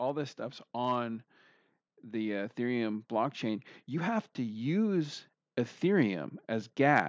all this stuff's on the uh, Ethereum blockchain. You have to use Ethereum as gas.